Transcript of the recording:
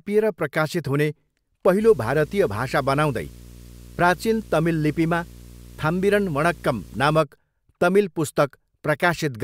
छापिएर प्रकाशित हुने पहिलो भारतीय भाषा बनाउँदै प्राचीन तमिल लिपिमा 'थाम्बिरन वणक्कम' नामक तमिल पुस्तक प्रकाशित